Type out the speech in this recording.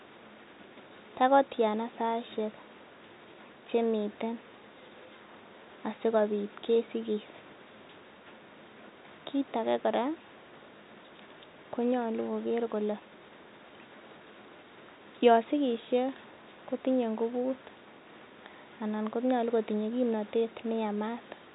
tagotyana saishek chemiten asikobit kesigis. Kit age kora, konyolu koger kole yon sigisie kotinye ngubut anan nyolu kotinye kimnatet ne yamat